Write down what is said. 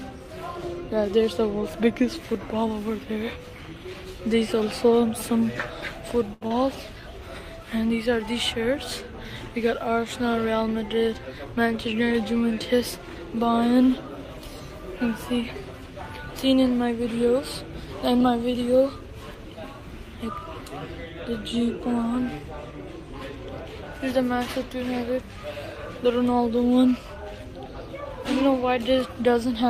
Yeah, there's the world's biggest football over there. These also um, some footballs. And these are the shirts. We got Arsenal, Real Madrid, Manchester United, Juventus, Bayern. You can see, seen in my videos. And my video like the Jeep one. Here's the Manchester United, the Ronaldo one. I don't know why this doesn't have